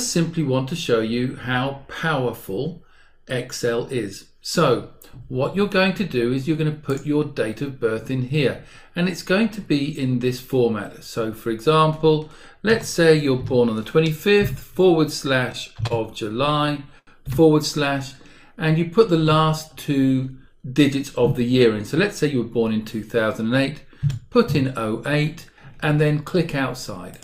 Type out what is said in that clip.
simply want to show you how powerful Excel is. So what you're going to do is you're going to put your date of birth in here and it's going to be in this format. So for example, let's say you're born on the 25th forward slash of July forward slash and you put the last two digits of the year in. So let's say you were born in 2008, put in 08 and then click outside